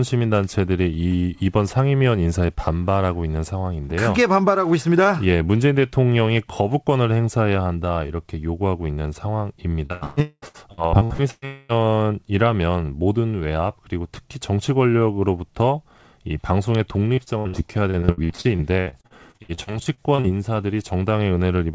시민 단체들이 이 이번 상임위원 인사에 반발하고 있는 상황인데요. 크게 반발하고 있습니다. 예, 문재인 대통령이 거부권을 행사해야 한다 이렇게 요구하고 있는 상황입니다. 예. 어 방통위 상임위원이라면 모든 외압 그리고 특히 정치 권력으로부터 이 방송의 독립성을 지켜야 되는 위치인데 이 정치권 인사들이 정당의 은혜를 입어